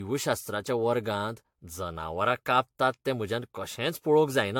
जीवशास्त्राच्या वर्गांत जनावरां कापतात तें म्हज्यान कशेंच पळोवंक जायना.